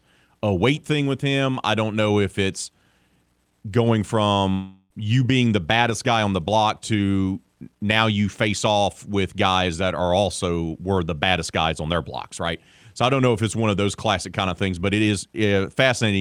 a weight thing with him. I don't know if it's going from you being the baddest guy on the block to now you face off with guys that are also were the baddest guys on their blocks, right? So I don't know if it's one of those classic kind of things, but it is eh, fascinating